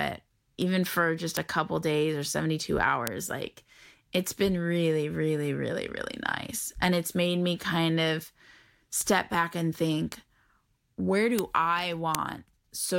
it, even for just a couple days or 72 hours. Like, it's been really, really, really, really nice. And it's made me kind of step back and think where do I want social